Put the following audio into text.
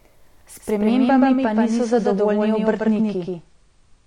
S spremembami pa niso zadovoljni obrtniki.